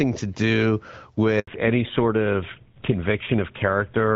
to do with any sort of conviction of character